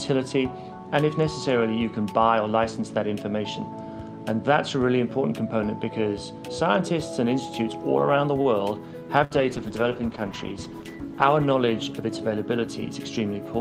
utility, and if necessarily you can buy or license that information. And that's a really important component because scientists and institutes all around the world have data for developing countries. Our knowledge of its availability is extremely